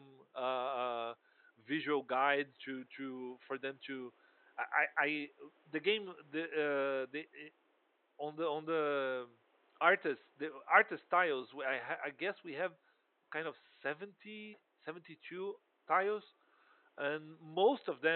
some uh, uh visual guide to to for them to. I, I the game the uh, the eh, on the on the artist the artist tiles I ha- I guess we have kind of 70 72 tiles and most of them